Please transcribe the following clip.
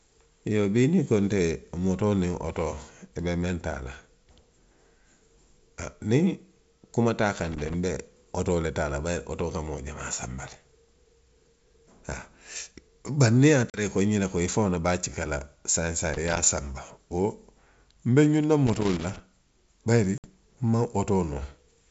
Iyoo bii niŋ i ko nte ye motoo niŋ otoo. i be miŋ taa la. a, niŋ kuma te a kaŋ de, nbe otoo le taa la bayiri otoo ka moo jamaa sanba le, haa. bari niŋ i ye a le ko i ko nňe ko, i faŋo le be a cikaa la saayiŋ saayiŋ, i ye a sanba. wo, nbe nňunna motoo le la bayiri maŋ otoo noo.